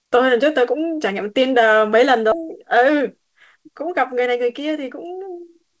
Tôi lần trước tôi cũng trải nghiệm Tinder mấy lần rồi, ừ, cũng gặp người này người kia thì cũng